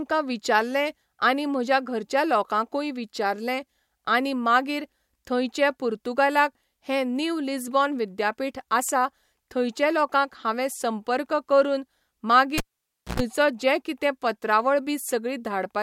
तांकां विचारलें आनी म्हज्या घरच्या लोकांकूय विचारलें आनी मागीर थंयचे पुर्तुगालाक हें नीव लिजबॉन विद्यापीठ आसा थंयचे लोकांक हांवें संपर्क करून मागीर थंयचो जे कितें पत्रावळ बी सगळी धाडपाची